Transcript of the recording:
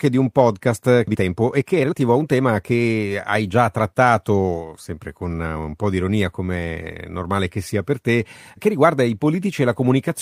di un podcast di tempo e che è relativo a un tema che hai già trattato, sempre con eh, un po' di ironia come è normale che sia per te, che riguarda i politici e la comunicazione,